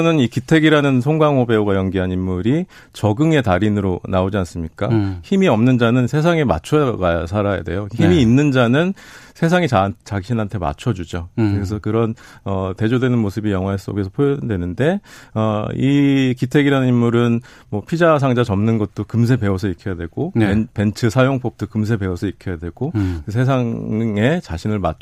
이 기택이라는 송강호 배우가 연기한 인물이 적응의 달인으로 나오지 않습니까? 음. 힘이 없는 자는 세상에 맞춰 가야 살아야 돼요. 힘이 네. 있는 자는 세상이 자, 자신한테 맞춰주죠. 음. 그래서 그런 어, 대조되는 모습이 영화 속에서 표현되는데 어, 이 기택이라는 인물은 뭐 피자 상자 접는 것도 금세 배워서 익혀야 되고 네. 벤, 츠 사용법도 금세 배워서 익혀야 되고 음. 세상에 자신을